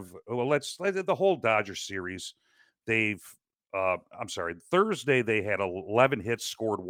well let's the whole Dodger series they've uh, I'm sorry, Thursday they had 11 hits, scored